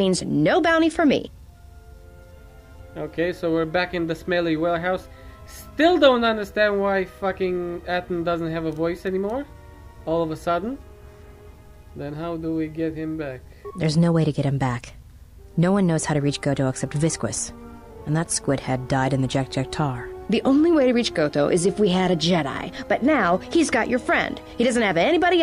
means no bounty for me. Okay, so we're back in the smelly warehouse. Still don't understand why fucking Atton doesn't have a voice anymore. All of a sudden. Then how do we get him back? There's no way to get him back. No one knows how to reach Goto except Visquis. And that squid head died in the Jekk'Jekk Tarr. The only way to reach Goto is if we had a Jedi, but now he's got your friend. He doesn't have anybody